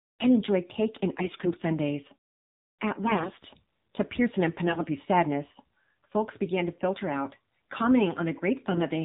and enjoyed cake and ice cream sundaes. At last, to Pearson and Penelope's sadness, folks began to filter out, commenting on the great fun that they